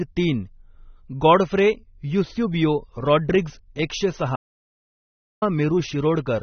तीन, Godfrey Eusebio Rodrigues एक शे सहा, मेरू शिरोडकर,